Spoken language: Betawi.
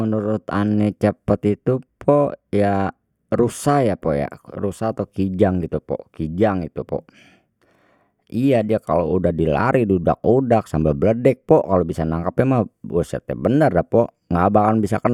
menurut ane cepet itu pok ya rusa ya pok ya rusa atau kijang itu pok kijang itu pok, iya dia kalau udah dia lari diudag udag samber bledek pok klo bisa nangkepnye mah buset deh bener dah pok, nggak bakalan bis